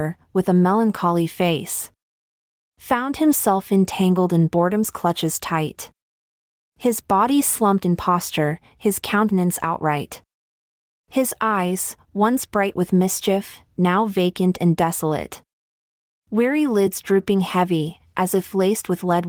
with a melancholy face, found himself entangled in boredom's clutches tight. His body slumped in posture, his countenance outright. His eyes, once bright with mischief, now vacant and desolate. Weary lids drooping heavy, as if laced with lead